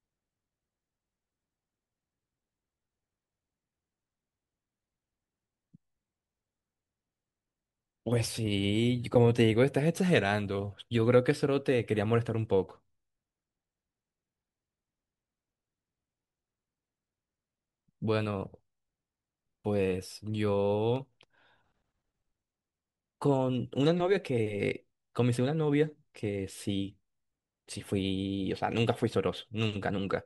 Pues sí, como te digo, estás exagerando. Yo creo que solo te quería molestar un poco. Bueno, pues yo con una novia que, con mi segunda novia, que sí Sí fui, o sea, nunca fui soroso, nunca, nunca.